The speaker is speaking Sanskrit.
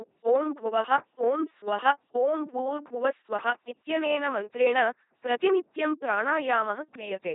ओं भुवः ओं स्वहः ओं भूर्भुवस्वहः इत्यनेन मन्त्रेण प्रतिनित्यं प्राणायामः क्रियते ।